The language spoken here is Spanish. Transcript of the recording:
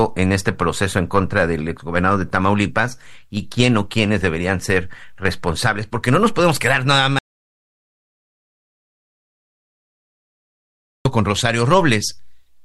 en este proceso en contra del gobernador de Tamaulipas y quién o quiénes deberían ser responsables, porque no nos podemos quedar nada más con Rosario Robles,